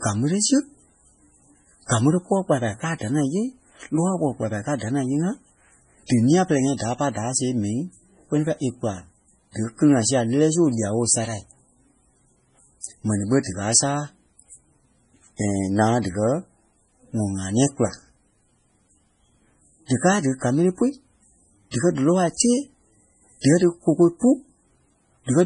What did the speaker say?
gaŋmele si. Gaŋmele kpɔlɔ kpaya-kpaya káa da ni ŋai nyée, lowa wɔlɔ kpaya-kpaya káa da ní ŋa nyéei-ŋa dí nîa-pɛlɛɛ-ŋai da pa da see mɛi kpɛni fêi é kula dí kili-ŋa sia lɛ́lɛɛ su lia-woo sârai. Mɛni ɓé dí kaa saa naa díkɛ ŋɔ ŋaa-nɛ̃ɛ kula. Díkaa dí gaŋmele pui, díkɛ dí lɔwa tée, díkɛ dí koko pú, díkɛ